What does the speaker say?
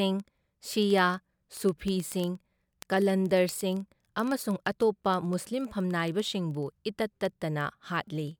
ꯁꯤꯌꯥ, ꯁꯨꯐꯤꯁꯤꯡ, ꯀꯥꯂꯟꯗꯔꯁꯤꯡ ꯑꯃꯁꯨꯡ ꯑꯇꯣꯞꯄ ꯃꯨꯁꯂꯤꯝ ꯐꯝꯅꯥꯏꯕꯁꯤꯡꯕꯨ ꯏꯇꯠ ꯇꯠꯇꯅ ꯍꯥꯠꯂꯤ꯫